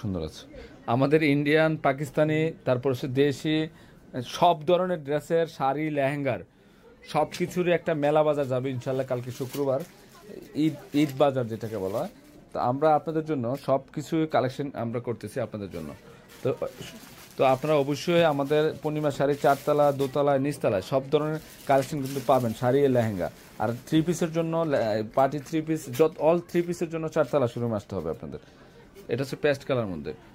সুন্দর আছে আমাদের ইন্ডিয়ান পাকিস্তানি তারপর হচ্ছে দেশি সব ধরনের ড্রেসের শাড়ি লেহেঙ্গার সব কিছুরই একটা মেলা বাজার যাবে ইনশাল্লাহ কালকে শুক্রবার ঈদ ঈদ বাজার যেটাকে বলা হয় তো আমরা আপনাদের জন্য সব কিছু কালেকশন আমরা করতেছি আপনাদের জন্য তো তো আপনারা অবশ্যই আমাদের পূর্ণিমা শাড়ি চারতলা দোতলা নিচতলা সব ধরনের কালেকশন কিন্তু পাবেন শাড়ি লেহেঙ্গা আর থ্রি পিসের জন্য পার্টি থ্রি পিস যত অল থ্রি পিসের জন্য চারতলা শুরু আসতে হবে আপনাদের এটা হচ্ছে পেস্ট কালার মধ্যে